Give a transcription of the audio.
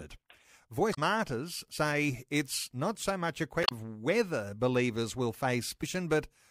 it. Voice Martyrs say it's not so much a question of whether believers will face persecution, but